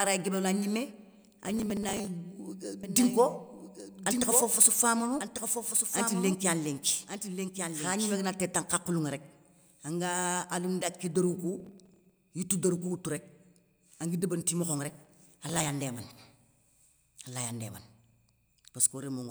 aray guébé la gnimé, a gnimé na dinko antakha fofo sou famounou, anti lenki yani lenki kha agnimé gana téré tan hakhilouŋa rek anga alou ndaké déroukou, yitou dérou kou woutou rek, angui débérini ti mokhoŋa rek alaya ndémana, alaya ndémana. Passko rémou ŋo